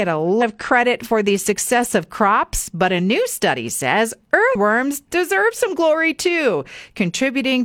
a lot of credit for the success of crops, but a new study says earthworms deserve some glory too, contributing